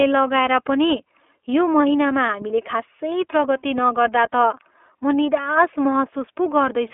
लगाएर पनि यो महिनामा हामीले खासै प्रगति नगर्दा त म निराश महसुस पो गर्दैछु